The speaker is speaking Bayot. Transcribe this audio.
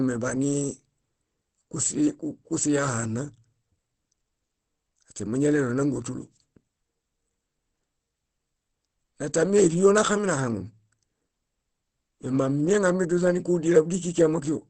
banii kúsiyaha nna, aśe méñaɭelo nángotu. Natami ério naxaminahaŋun? Me mamieŋa aminiduźani kíġudilaḃudi kíkiamakio,